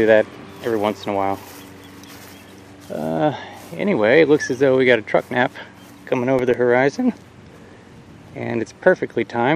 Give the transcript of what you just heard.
that every once in a while. Uh, anyway, it looks as though we got a truck nap coming over the horizon. And it's perfectly timed